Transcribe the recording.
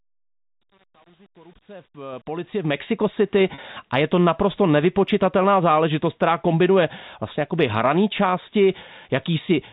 který popisuje kauzu korupce v eh, policie v Mexico City a je to naprosto nevypočitatelná záležitost, která kombinuje vlastně jakoby hraný části, jakýsi